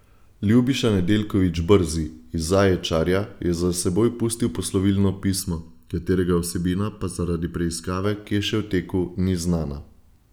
Ljubiša Nedeljković Brzi iz Zaječarja je za seboj pustil poslovilno pismo, katerega vsebina pa zaradi preiskave, ki je še v teku, ni znana.